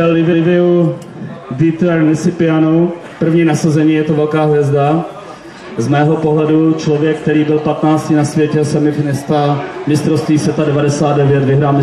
Liviu Dieter Nisipianu, první nasazení, je to velká hvězda. z mého pohledu člověk, který byl 15 na světě, semifinista mistrovství SETA 99, vyhrál